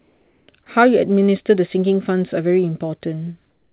how you administer the sinking funds are very important